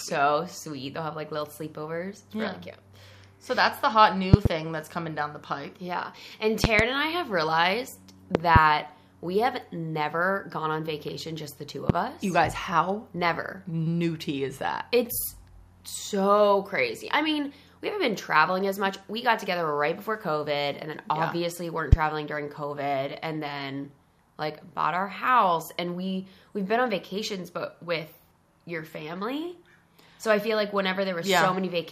So sweet. They'll have like little sleepovers. It's yeah. really cute. So that's the hot new thing that's coming down the pike. Yeah. And Taryn and I have realized that we have never gone on vacation, just the two of us. You guys, how never newty is that? It's so crazy. I mean, we haven't been traveling as much. We got together right before COVID, and then obviously yeah. weren't traveling during COVID, and then like bought our house, and we we've been on vacations, but with your family. So I feel like whenever there were yeah. so many